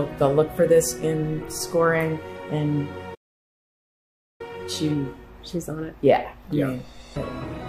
they'll look for this in scoring and she she's on it yeah yeah, yeah